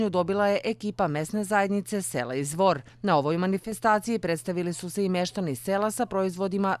dobila je ekipa mesne zajednice Sela Izvor. Na ovoj manifestaciji predstavili su se i meštani sela sa proizvodima